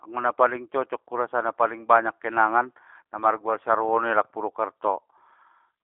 napaling cocok ulala na paling banyak kenangan namarguar sarwonoi halak purwokerto.